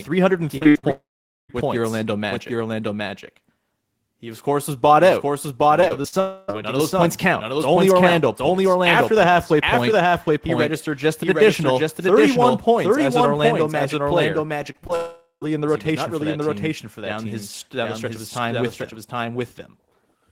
he had 303 points with the Orlando Magic. He, of course, was bought out he went to the Suns. None of those points count. It's only Orlando points. After the halfway point, he registered just an additional 31 points as an Orlando Magic player, as really in the rotation for that team down his down the stretch of his time with them.